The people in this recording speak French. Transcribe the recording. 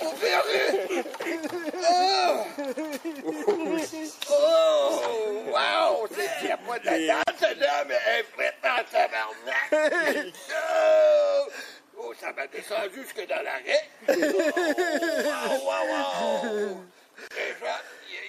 pas peur. Oh! Oh! Wow! C'est qu'il n'y a pas de là, ce homme Un frit sa Oh! Oh, ça m'a descendu jusque dans l'arrêt! Oh! Wow, wow,